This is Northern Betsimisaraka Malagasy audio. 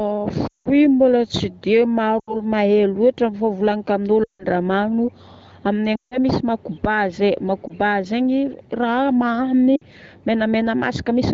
Fruit mbola tsy dia maro mahay loatra fô volagniko amin'ologna andramano, aminay misy makoba zay. Makoba zegny raha mamy menamena masaka misy